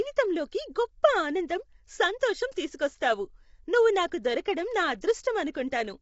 జీవితంలోకి గొప్ప ఆనందం, సంతోషం తీసుకొస్తావు. నువ్వు నాకు దొరకటం నా అదృష్టం అనుకుంటాను.